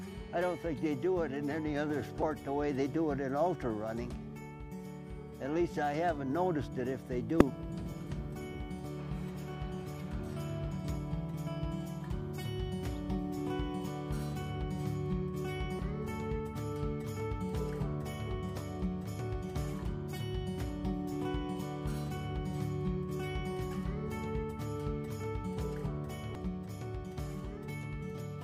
I don't think they do it in any other sport the way they do it in ultra running. At least I haven't noticed it if they do.